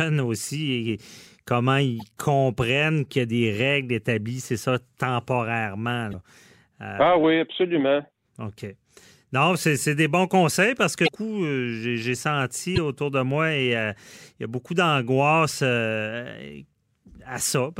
jeunes aussi. Et, comment ils comprennent qu'il y a des règles établies, c'est ça, temporairement. ah oui, absolument. OK. Non, c'est des bons conseils parce que beaucoup, j'ai senti autour de moi et il y a beaucoup d'angoisse à ça,